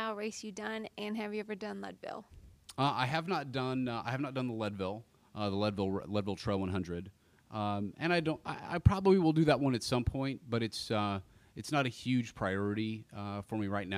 race you have done, and have you ever done Leadville? Uh, I have not done. Uh, I have not done the Leadville, uh, the Leadville Leadville Trail 100, um, and I don't. I, I, probably will do that one at some point, but it's uh, it's not a huge priority uh, for me right